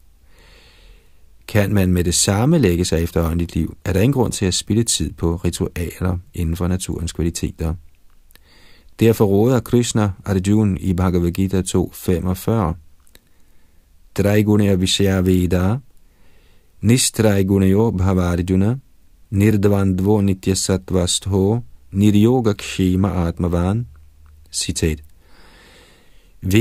Kan man med det samme lægge sig efter åndeligt liv, er der ingen grund til at spille tid på ritualer inden for naturens kvaliteter. Derfor råder Krishna Arjuna i Bhagavad Gita 2.45. Draigunaya Vishya Veda Nistraigunayo Bhavarjuna Nirdvandvo nityasatvastho Niryoga Kshima Atmavan – Citat.